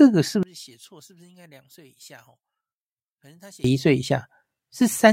个是不是写错？是不是应该两岁以下？哦，反正他写一岁以下是三